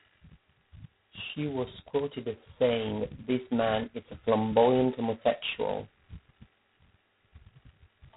She was quoted as saying, This man is a flamboyant homosexual.